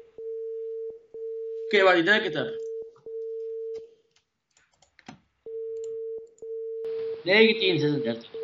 Oké, okay, waar je het heb. 1936.